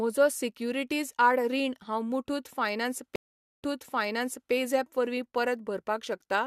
म्हजो सिक्युरिटीज आड रीण हांव मुठूत फायनान्स पेझॅप वरवीं परत भरपाक शकता?